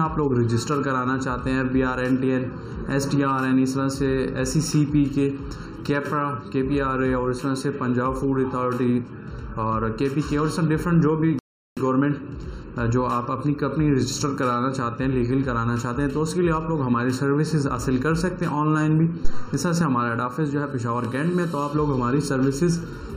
आप लोग रजिस्टर कराना चाहते हैं B R N T N S T R N इस तरह से एस सी सी पी के कैपरा के पी आर ए और इस तरह से पंजाब फूड अथॉरिटी और के पी के और इस तरह डिफरेंट जो भी गवर्नमेंट जो आप अपनी कंपनी रजिस्टर कराना चाहते हैं लीगल कराना चाहते हैं तो उसके लिए आप लोग हमारी सर्विसेज हासिल कर सकते हैं ऑनलाइन भी इस तरह से हमारा हेड ऑफिस जो है पिशावर कैंट में तो आप लोग हमारी सर्विसेज